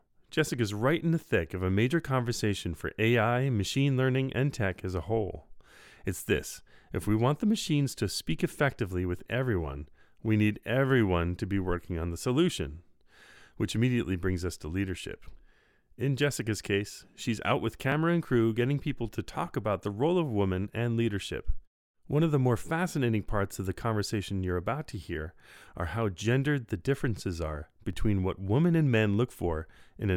Jessica's right in the thick of a major conversation for AI, machine learning, and tech as a whole. It's this if we want the machines to speak effectively with everyone, we need everyone to be working on the solution. Which immediately brings us to leadership. In Jessica's case, she's out with camera and crew getting people to talk about the role of women and leadership. One of the more fascinating parts of the conversation you're about to hear are how gendered the differences are between what women and men look for in an